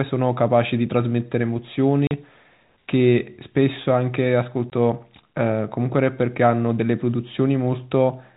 sono capaci di trasmettere emozioni, che spesso anche ascolto eh, comunque rapper che hanno delle produzioni molto